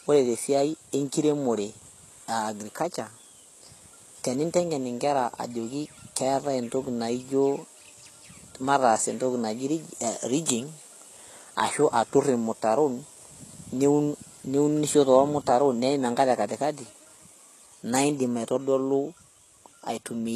ore tesiai enkiremore aa agriculture teninteng'en inkera ajoki keetae entoki naijio mataas entoki naji ridging ashu aturr irmutaron niun niunisho tormutaron neim enkare katikati naindim aitodolu aitumiyia